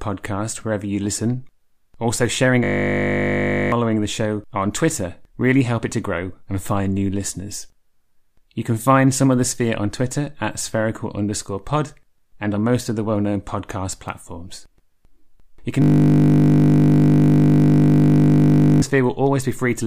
podcast wherever you listen. Also, sharing it following the show on Twitter really help it to grow and find new listeners. You can find Some Other Sphere on Twitter at spherical underscore pod and on most of the well known podcast platforms. You can Sphere will always be free to